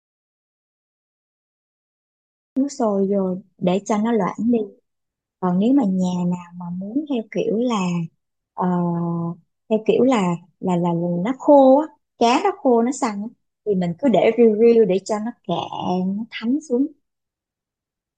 nước sôi rồi để cho nó loãng đi còn nếu mà nhà nào mà muốn theo kiểu là ờ, theo kiểu là là là nó khô á cá nó khô nó săn á, thì mình cứ để riu riu để cho nó cạn nó thấm xuống